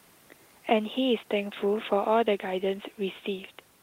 and he is thankful for all the guidance received